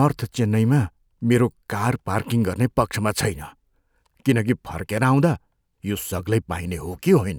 North चेन्नईमा मेरो car parking गर्ने पक्षमा छैन किनकि फर्केर आउँदा यो सग्लै पाइने हो कि होइन।